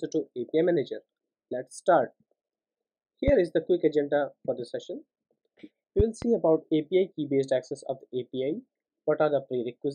API Manager. Let's start. Here is the quick agenda for the session. We will see about API key based access of the API, what are the prerequisites